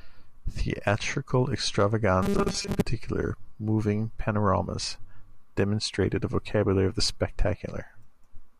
Theatrical extravaganzas, in particular, moving panoramas, demonstrated a vocabulary of the spectacular.